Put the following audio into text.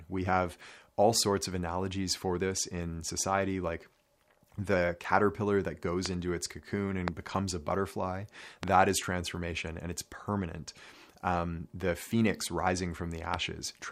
We have all sorts of analogies for this in society, like the caterpillar that goes into its cocoon and becomes a butterfly. That is transformation, and it's permanent um, the phoenix rising from the ashes,